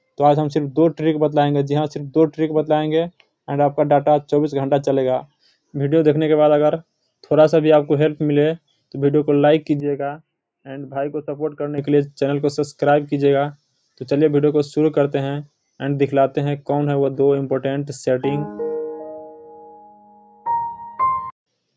तो आज हम सिर्फ दो ट्रिक बतलाएंगे जी हाँ सिर्फ दो ट्रिक बतलाएंगे एंड आपका डाटा चौबीस घंटा चलेगा वीडियो देखने के बाद अगर थोड़ा सा भी आपको हेल्प मिले तो वीडियो को लाइक कीजिएगा एंड भाई को सपोर्ट करने के लिए चैनल को सब्सक्राइब कीजिएगा तो चलिए वीडियो को शुरू करते हैं एंड दिखलाते हैं कौन है वो दो इम्पोर्टेंट सेटिंग